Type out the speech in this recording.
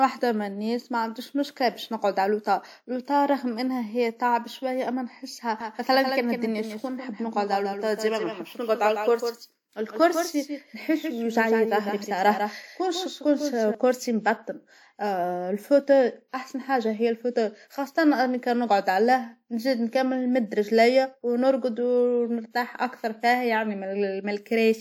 واحدة من الناس ما عندوش مشكل باش نقعد علوتا، الوتا رغم أنها هي تعب شوية أما نحسها مثلا كانت الدنيا سخون نحب نقعد على الوتا ديما ما نحبش نقعد على الكرسي، الكرسي نحسه بوجع لي ظهري بصراحة كرس-كرس-كرسي مبطن، اه الفوتا أحسن حاجة هي الفوتا خاصة راني كان نقعد علاه نزيد نكمل نمد رجليا ونرقد ونرتاح أكثر فيها يعني من الكراسى.